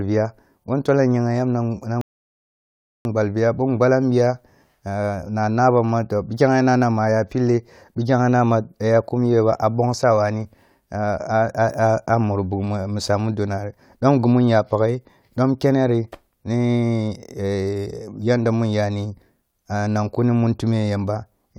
ya, bo ntolam nyaghe yam nan gwalbiya, ъo ngwalanbiya na nabam ma, pikyam ya nabam ma ya bille, pikyam ana ma ya kum gyeba a bongsa waul a muri buk misa mudo nari, dom ghi mu nya paghe, dom keneri ni ni yadda mu nyani, nan kuni mun tume yamba,